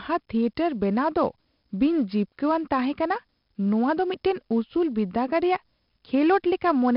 ᱡᱟᱦᱟᱸ ᱛᱷᱤᱭᱮᱴᱟᱨ ᱵᱮᱱᱟᱣ ᱫᱚ ᱵᱤᱱ ᱡᱤᱵᱠᱟᱹᱣᱟᱱ ᱛᱟᱦᱮᱸ ᱠᱟᱱᱟ ᱾ᱱᱚᱶᱟ ᱫᱚ ᱢᱤᱫᱴᱟᱝ ᱩᱥᱩᱞ ᱵᱤᱨᱫᱟᱹᱜᱟᱲ ᱨᱮᱭᱟᱜ ᱠᱷᱮᱞᱚᱰ ᱞᱮᱠᱟ ᱢᱚᱱᱮ